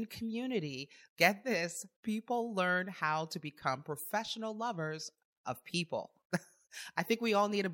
community, get this, people learn how to become professional lovers of people. I think we all need a